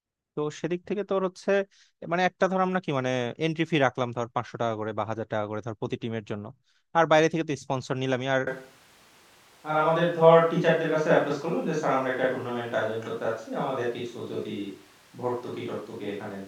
তো সেদিক থেকে তোর হচ্ছে মানে একটা ধর আমরা কি মানে এন্ট্রি ফি রাখলাম ধর পাঁচশো টাকা করে বা হাজার টাকা করে ধর প্রতি টিমের জন্য আর বাইরে থেকে তো স্পন্সর নিলামই আর আর আমাদের ধর টিচারদের কাছে অ্যাপ্রোচ করলাম যে স্যার আমরা একটা টুর্নামেন্ট আয়োজন করতে চাচ্ছি আমাদের কিছু যদি ভর্তুকি টর্তুকি এখানে